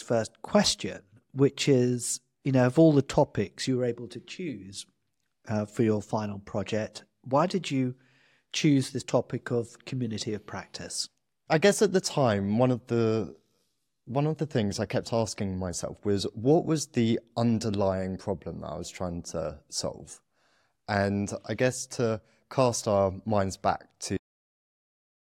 first question, which is, you know, of all the topics you were able to choose uh, for your final project, why did you choose the topic of community of practice? I guess at the time, one of the one of the things I kept asking myself was what was the underlying problem that I was trying to solve? And I guess to cast our minds back to